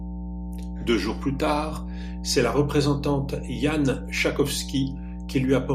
Deux jours plus tard, c'est la représentante Jan Schakowsky qui lui apporte